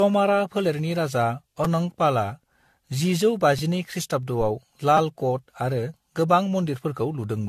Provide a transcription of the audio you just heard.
त'मारा फोलेरनि राजा अनंग पालआ 1052 खृस्टाब्द'आव लाल क'ट आरो गोबां मंदिरफोरखौ लुदोंमोन।